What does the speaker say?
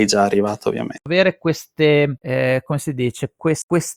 già arrivato ovviamente. Avere queste, eh, come si dice, quest,